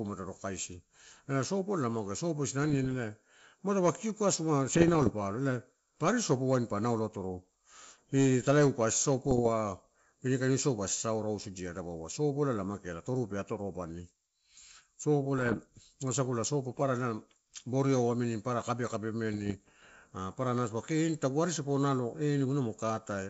mada ro kaisi. Ela sopolama na sopo na mageala aniani pa alo elai pa arisopo wain pa naulo atoro. Kee talaeu pa sosopoa inikain isou pa sasaurau sia ela dapaua. Sopolala na mageala troupe atoro abani. Ela wasagula, sopo papara boriau amini, papara kabekabe amini, ah papara nalo dipaua kee tagu ari sopo eh nalo magukatai